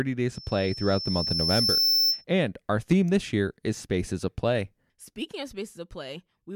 Days to Play throughout the month of November. And our theme this year is Spaces of Play. Speaking of spaces of play, we